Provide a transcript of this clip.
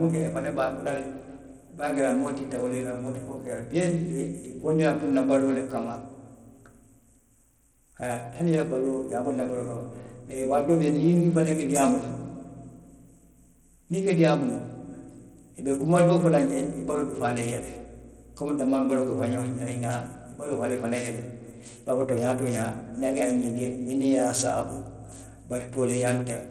kuu ke, i be a fo la le. A be a je la moo te tawu la i la. moo te kuu ke la i la. Biyeŋ wure i ye bondi naŋ puru nna baluo le kanma. hani nna faloo, i ye a bondi nna baluo le kanma. Bari doo bi jee, niŋ i fanaŋ ka diyaamu, niŋ i ka diyaamu. i be kuma doo fo i ye, i baloo be faa la i ye le komi danmawolu baloo ka faa ňoŋ ye ňaamiŋ, i baloo be faa la i fanaŋ ye le. Ka a fo tooňaa tooňaa, niŋ ye a je a ye ŋ ke, ňiŋ ne ye a saabu, bari tooleeyaa nteŋ.